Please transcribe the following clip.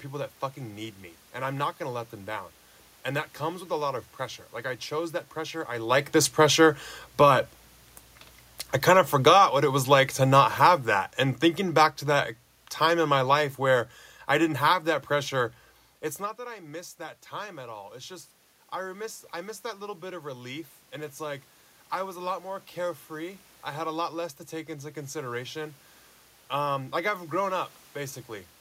people that fucking need me and I'm not going to let them down. And that comes with a lot of pressure. Like I chose that pressure, I like this pressure, but I kind of forgot what it was like to not have that. And thinking back to that time in my life where I didn't have that pressure, it's not that I missed that time at all. It's just I miss I miss that little bit of relief and it's like I was a lot more carefree I had a lot less to take into consideration. Um, like I've grown up, basically.